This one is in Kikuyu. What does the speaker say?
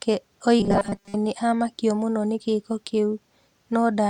oiga atĩ nĩ amakio mũno ni giiko kiu, no